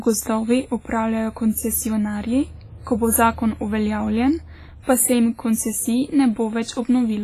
gozdovi upravljajo koncesionarji, ko bo zakon uveljavljen, pa se jim koncesij ne bo več obnovilo.